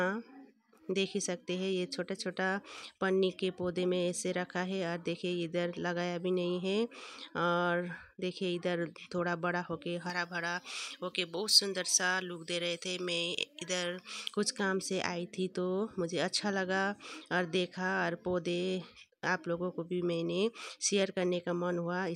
देख ही सकते हैं ये छोटा छोटा पन्नी के पौधे में ऐसे रखा है और देखिए इधर लगाया भी नहीं है और देखिए इधर थोड़ा बड़ा होके हरा भरा होके बहुत सुंदर सा लुक दे रहे थे मैं इधर कुछ काम से आई थी तो मुझे अच्छा लगा और देखा और पौधे आप लोगों को भी मैंने शेयर करने का मन हुआ